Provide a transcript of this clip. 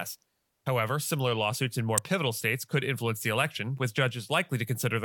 However, similar lawsuits in more pivotal states could influence the election, with judges likely to consider the